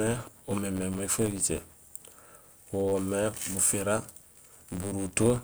umémééŋ may faritee, wo woomé bufira, buruto,